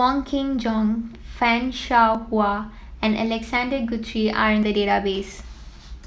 Wong Kin Jong Fan Shao Hua and Alexander Guthrie are in the database